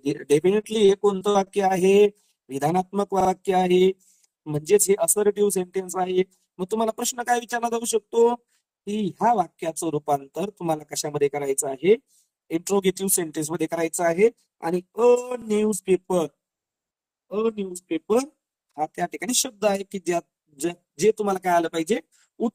definitely हे कोणतं वाक्य आहे विधानात्मक वाक्य आहे म्हणजेच हे असर्टिव्ह सेंटेन्स आहे मग तुम्हाला प्रश्न काय विचारला जाऊ शकतो की ह्या वाक्याचं रूपांतर तुम्हाला कशामध्ये करायचं आहे इंट्रोगेटिव्ह सेंटेन्स मध्ये करायचं आहे आणि a newspaper a newspaper हा त्या ठिकाणी शब्द आहे की ज्यात जे जे तुम्हाला काय आलं पाहिजे